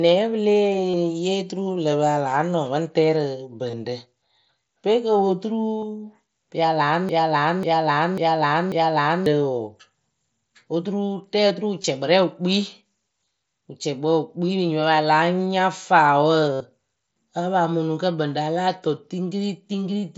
Nɛ ǝǝ pɨ léeh yee turu pɨ lǝ pa a la nɔŋ pɨ ŋ tɛɛ rɨ bɨŋɖǝ? Pe ko po turu pɨ ya láa wɔɔ, oturu rɛɛ oturu wɨcɛkpɨrɛ wɨ kpii. Wɨcɛkpǝ wɨ kpii enyipǝ ya láa nya faawǝǝ, áa pa anu nuŋ kǝ́ bɨŋɖǝ a láa tɔɔ tiŋkɨri tiŋkɨri